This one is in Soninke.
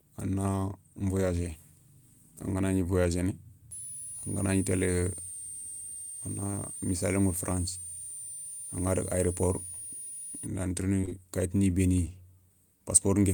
ana voyazé anganagni voyazéné, anganagni télé na missalé ηutu france, anganadaga aéroport indan tirindi kaytini béni passeport nkéfini